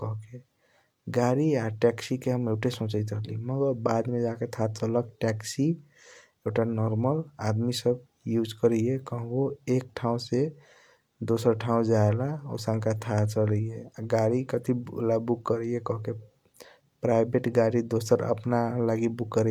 कहके । गाड़ी आ टैक्सी हम एउटा सिचाइट राहली मगर बदमे जाके थाह चलख टैक्सी एउटा निर्मल आदमी सब सू करैया कहबों एक ठाऊ से दोसार ठाऊ जेला। आउसनक तह चलाइया गाड़ी कथी ला बुक करैया कहके प्राइवेट गाड़ी दोसार आपण लागि बुक करैया